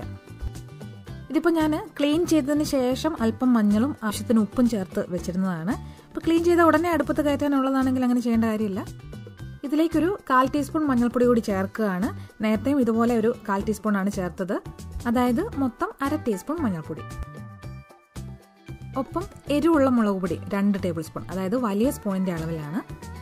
ഇതിപ്പോൾ ഞാൻ ക്ലീൻ ചെയ്തതിന് ശേഷം അല്പം മഞ്ഞളും ആവശ്യത്തിന് ഉപ്പും ചേർത്ത് വെച്ചിരുന്നതാണ് അപ്പോൾ ക്ലീൻ ചെയ്ത ഉടനെ അടുപ്പത്ത് കയറ്റാനുള്ളതാണെങ്കിൽ അങ്ങനെ ചെയ്യേണ്ട കാര്യമില്ല ഇതിലേക്കൊരു കാൽ ടീസ്പൂൺ മഞ്ഞൾപ്പൊടി കൂടി ചേർക്കുകയാണ് നേരത്തെയും ഇതുപോലെ ഒരു കാൽ ടീസ്പൂൺ ആണ് ചേർത്തത് അതായത് മൊത്തം അര ടീസ്പൂൺ മഞ്ഞൾപ്പൊടി ഒപ്പം എരിവുള്ള മുളക് പൊടി രണ്ട് ടേബിൾ സ്പൂൺ അതായത് വലിയ സ്പൂണിൻ്റെ അളവിലാണ്